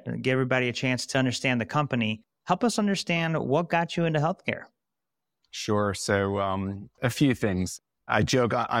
give everybody a chance to understand the company, help us understand what got you into healthcare. Sure. So, um, a few things. I joke I'm